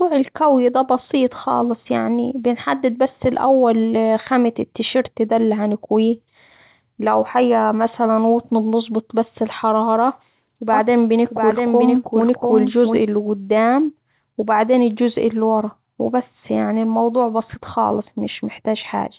الكوي دا بسيط خالص يعني، بنحدد بس الأول خامة التي شيرت دا اللي هنكويه. لو حاجة مثلا قطن هنظبط بس الحرارة ، وبعدين بنكوي الكم ونكوي الجزء اللي قدام وبعدين الجزء اللي ورا وبس يعني الموضوع بسيط خالص مش محتاج حاجة.